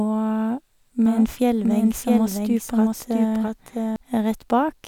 Og med en fjellvegg som var stupbratt rett bak,